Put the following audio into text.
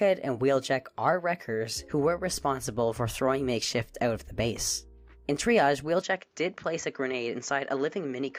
and Wheeljack are wreckers who were responsible for throwing makeshift out of the base. In triage, Wheeljack did place a grenade inside a living minicon